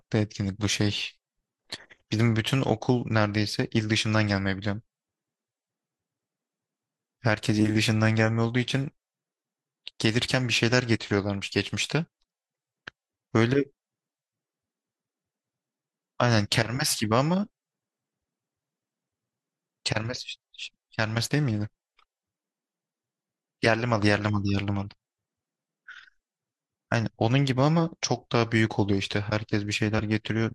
etkinlik bu şey. Bizim bütün okul neredeyse il dışından gelmeyi biliyorum. Herkes il dışından gelme olduğu için gelirken bir şeyler getiriyorlarmış geçmişte. Böyle aynen kermes gibi ama kermes işte. Kermes değil miydi? Yerli malı yerli malı yerli malı. Hani onun gibi ama çok daha büyük oluyor işte. Herkes bir şeyler getiriyor.